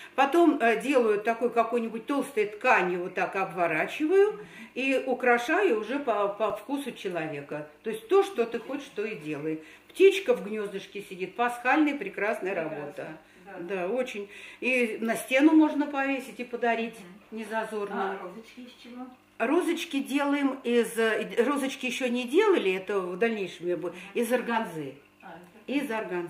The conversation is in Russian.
потом э, делаю такой какой-нибудь толстой тканью, вот так обворачиваю mm -hmm. и украшаю уже по, по вкусу человека. То есть то, что ты хочешь, то и делай. Птичка в гнездышке сидит, пасхальная прекрасная работа. Да. да, очень. И на стену можно повесить и подарить mm -hmm. незазорно. А розочки из чего? розочки делаем из... Э, розочки еще не делали, это в дальнейшем я буду, а, из органзы. Из органзы.